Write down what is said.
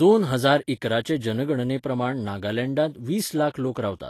दोन हजार इकरा चे जनगणने प्रमाण नागालँडांत वीस लाख लोक रावतात.